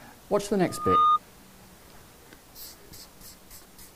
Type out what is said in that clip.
Watch the next bit.